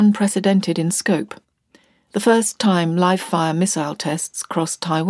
unprecedented in scope. The first time live fire missile tests crossed